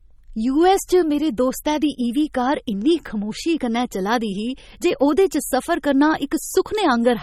US च मेरे दोस्तै दी ईवी कार इन्नी खमोशी कन्नै चला दी ही जे ओह्दे च सफर करना इक सुखने आंह्गर